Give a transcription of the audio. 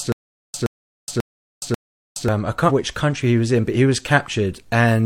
Um, I can't which country he was in, but he was captured. And